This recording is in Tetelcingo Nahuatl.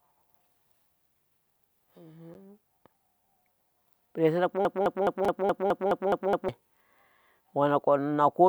ajan, oquiualicaqueh uan ohcon, ohcon